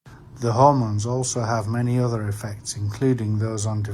The hormones also have many other effects including those on